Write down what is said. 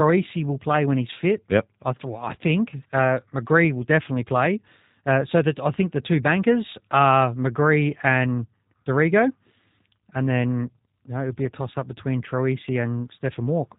Troisi will play when he's fit. Yep. I th- I think uh, McGree will definitely play. Uh, so that I think the two bankers are McGree and D'Arrigo, and then you know, it'll be a toss up between Troisi and Stefan Mauk.